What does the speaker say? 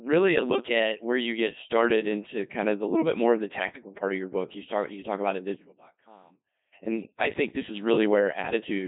really a look at where you get started into kind of a little bit more of the tactical part of your book, you start you talk about a digital.com. And I think this is really where attitude,